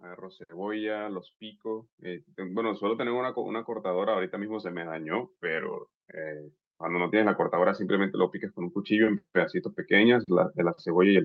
agarro cebolla, los pico. eh, te- bueno, suelo tener una, co- una cortadora, ahorita mismo se me dañó, pero eh, cuando no tienes la cortadora simplemente lo picas con un cuchillo en pedacitos pequeños, la, de la cebolla y el